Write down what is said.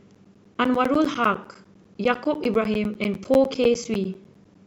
Anwarul Haque Yaacob Ibrahim and Poh Kay Swee